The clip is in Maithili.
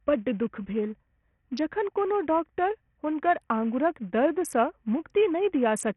बड्ड दुख भेल जखन कोनो डाक्टर हुनकर अँगुरीक दर्दसँ मुक्ति नहि दिया